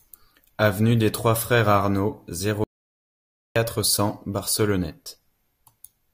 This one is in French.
Avenue des Trois Frères Arnaud, zéro quatre cents Barcelonnette